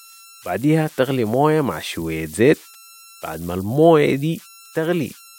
وبعديها تغلي مويه مع شويه زيت بعد ما المويه دي تغلي